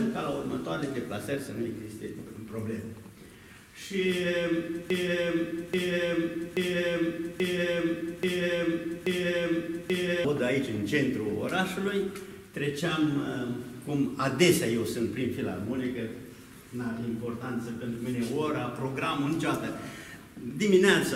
ca la următoarele deplasări să nu existe probleme. Și Vodă aici, în centrul orașului, treceam, cum adesea eu sunt prin filarmonică, n are importanță pentru mine ora, programul, niciodată dimineața,